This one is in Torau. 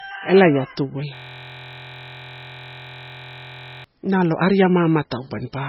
elai ia tu elae. nalo ari ama ama tau pam